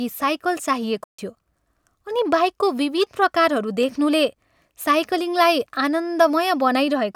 cycle चाहिएको थियो अनि बाइकको विविध प्रकारहरू देख्नुले साइक्लिङलाई आनन्दमय बनाइरहेको